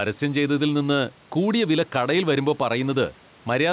പരസ്യം ചെയ്തതിൽ നിന്ന് കൂടിയ വില കടയിൽ വരുമ്പോ പറയുന്നത്